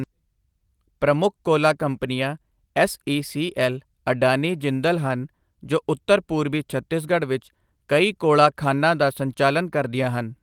ਪ੍ਰਮੁੱਖ ਕੋਲਾ ਕੰਪਨੀਆਂ ਐੱਸ.ਈ.ਸੀ.ਐੱਲ., ਅਡਾਨੀ, ਜਿੰਦਲ ਹਨ ਜੋ ਉੱਤਰ ਪੂਰਬੀ ਛੱਤੀਸਗੜ੍ਹ ਵਿੱਚ ਕਈ ਕੋਲਾ ਖਾਣਾਂ ਦਾ ਸੰਚਾਲਨ ਕਰਦੀਆਂ ਹਨ।